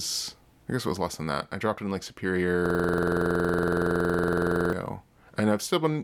was. I guess it was less than that. I dropped it in Lake Superior ago, and I've still been